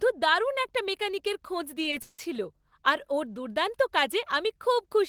দারুণ একটা মেকানিকের খোঁজ দিয়েছিল আর ওর দুর্দান্ত কাজে আমি খুব খুশি